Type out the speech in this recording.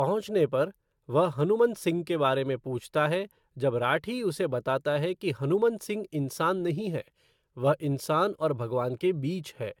पहुंचने पर, वह हनुमंत सिंह के बारे में पूछता है जब राठी उसे बताता है कि हनुमंत सिंह इंसान नहीं है, वह इंसान और भगवान के बीच है।